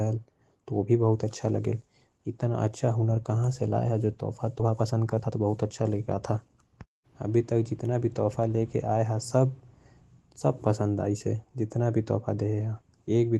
सस्ता। अभी तक जितना तोहफा लाए है सब पसंद आएल। जितना भी तोहफा लाय ह सब